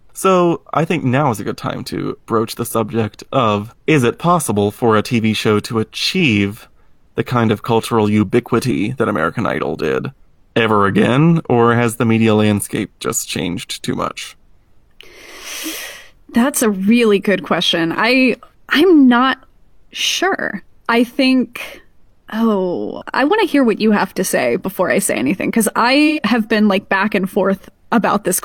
So I think now is a good time to broach the subject of is it possible for a TV show to achieve the kind of cultural ubiquity that American Idol did ever again, or has the media landscape just changed too much? That's a really good question. I I'm not sure. I think oh, I want to hear what you have to say before I say anything cuz I have been like back and forth about this